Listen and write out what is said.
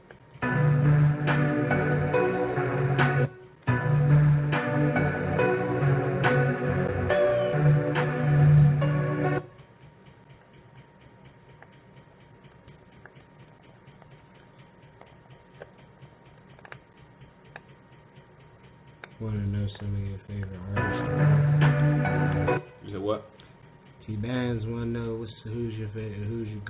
artists. Some of your favorite artists. You said what? T Bands want to know what's, who's your favorite, who's your